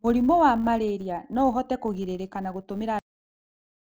Mũrimũ wa malarĩa noũhote kũgirĩrĩka na gũtũmĩra